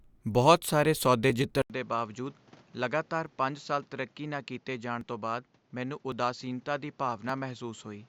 ਬਹੁਤ ਸਾਰੇ ਸੌਦੇ ਜਿੱਤਣ ਦੇ ਬਾਵਜੂਦ ਲਗਾਤਾਰ ਪੰਜ ਸਾਲ ਤਰੱਕੀ ਨਾ ਕੀਤੇ ਜਾਣ ਤੋਂ ਬਾਅਦ ਮੈਨੂੰ ਉਦਾਸੀਨਤਾ ਦੀ ਭਾਵਨਾ ਮਹਿਸੂਸ ਹੋਈ।